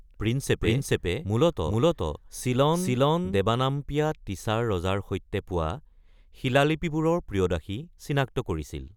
প্ৰিন্সেপে মূলতঃ চিলন দেৱানাম্পিয়া তিছাৰ ৰজাৰ সৈতে পোৱা শিলালিপিবোৰৰ 'প্ৰিয়দাসী' চিনাক্ত কৰিছিল।